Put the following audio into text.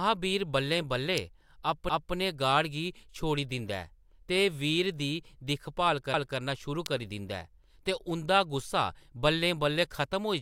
महाबीर बल्लें-बल्लें अपने गार्ड गी छोड़ी दिंदा ऐ ते वीर दी दिक्ख-भाल करना शुरू करी दिंदा ऐ, ते उंʼदा गुस्सा बल्लें-बल्लें खत्म होई